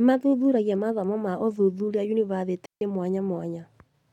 Nĩmathuthuragia mathomo ma uthuthuria yunibathĩtĩ-inĩ mwanyamwanya